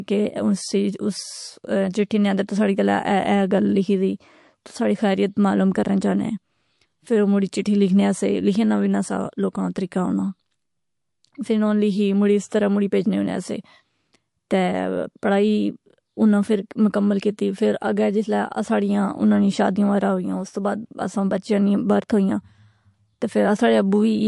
کہ اس چٹھی نے اندر تساڑی گلہ اے گل لکھی دی۔ تساڑی خیرت معلوم کرنے چانے۔ فراو مڑی چٹھی لکھنے آسے، لکھے نا وی نا سا لوکاں طریقہ آنا۔ فر اناں لکھی مڑی اس طرح مڑی پیجنے ہونے آسے۔ تے پڑھائی اناں فر مکمل کیتی۔ فر آگے جسلے اساڑیاں، اناں نی شادیاں وغیرہ ہوئیاں، اس تو بعد اساں بچیاں نی برتھ ہوئیاں۔ تہ فراساڑا ابّو وی